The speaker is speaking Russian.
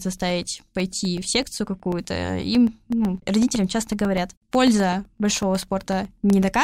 заставить пойти в секцию какую-то, им, ну, родителям часто говорят, польза большого спорта не